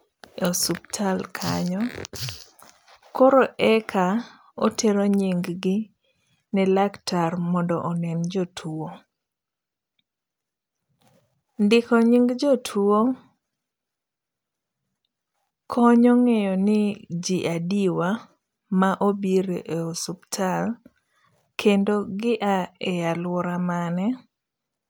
e osuptal kanyo, koro eka otero nyig gi ne laktar mondo one jotuo. Ndiko nying' jotuo konyo ng'eyo ni ji adiwa ma obiro e suptal kendo gia e aluora mane,